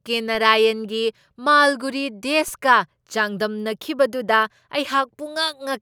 ꯀꯦ ꯅꯥꯔꯥꯌꯟꯒꯤ ꯃꯥꯜꯒꯨꯔꯤ ꯗꯦꯁꯀ ꯆꯥꯡꯗꯝꯅꯈꯤꯕꯗꯨꯗ ꯑꯩꯍꯥꯛ ꯄꯨꯝꯉꯛ